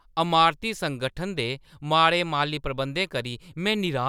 अमारती संगठन दे माड़े माल्ली प्रबंधें करी में नराश